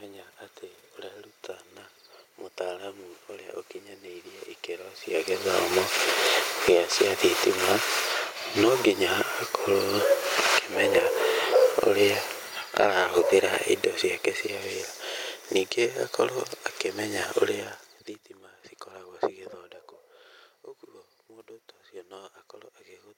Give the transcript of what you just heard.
atĩ, ũreruta na mũtaramu ũrĩa ũkĩnyanĩirie ikĩro cia gĩthomo kĩa thitima, nonginya akorwo ũkĩmenya ũrĩa arahũthĩra indo ciake cia wĩra, nĩngĩ akorwo akĩmenya ũrĩa thitima cikoragwo cigĩthondekwo. Ũguo mũndũ tocio noakorwo